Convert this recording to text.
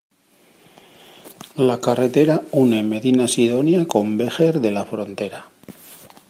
La carretera une Medina Sidonia con Vejer de la Frontera.